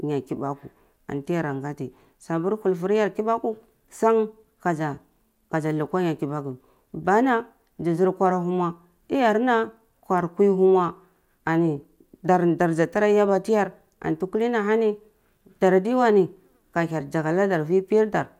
nyat kibaku anti yar ta gati sapar kultur yar kibaku sang kaza kaza lukwa nyar kibaku bana zi zar nkwarahumwa iyar na nkwar kwihhunwa ani dar darza tara yaba tiyar antu kuli ahani daradini weh ka hyel zaga anadar vi piyar dar